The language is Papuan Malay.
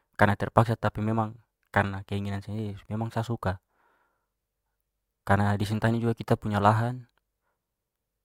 karena terpaksa tapi memang karena keinginan sendiri. Memang sa suka. Karena di sentani juga kita punya lahan.